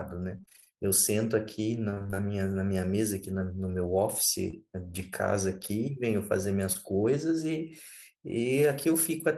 né? Eu sento aqui na, na minha, na minha mesa, aqui na- no meu office de casa aqui, venho fazer minhas coisas e aqui eu fico